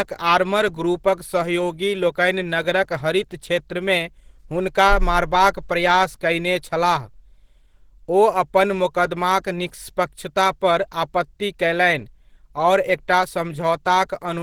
आर्मरग्रुपक सहयोगी लोकनि नगरक हरित क्षेत्रमे हुनका मारबाक प्रयास कयने छलाह, ओ अपन मोकदमाक निष्पक्षता पर आपत्ति कयलनि आओर एकटा समझौताक